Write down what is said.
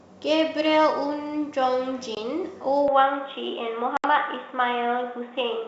Gabriel Oon Chong Jin Owyang Chi and Mohamed Ismail Hussain